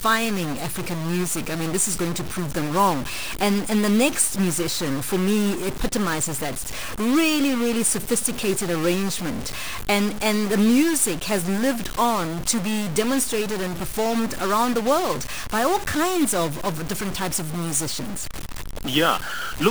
defining African music, I mean, this is going to prove them wrong. And, and the next musician, for me, epitomizes that really, really sophisticated sophisticated arrangement. And, and the music has lived on to be demonstrated and performed around the world by all kinds of, of different types of musicians. Yeah. Look,